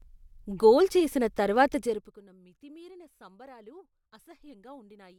Goal చేసిన తర్వాత జరుపుకున్న మితిమీరిన సంబరాలు అసహ్యంగా ఉండినాయి.